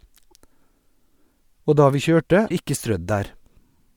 Og da vi kjørte, det ikke strødd der.